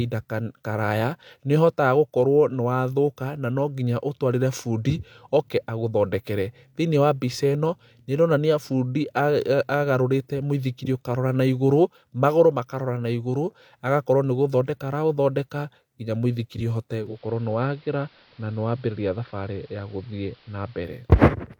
kana, karaya, nĩũhotaga gũkorwo nĩwathũka na nonginya ũtwarĩre bũndi oke agũthondekere. Thĩiniĩ wa mbica ĩno nĩ ĩronania bũndi a, a, agarũrĩte mũithikiri ũkarora naigũrũ, magũrũ makarora naigũrũ agakorwo nĩgũthondeka araũthondeka nginya mũithikiri ũhote gũkorwo nĩwagĩra na nĩwambĩrĩria thabarĩ ya gũthiĩ nambere.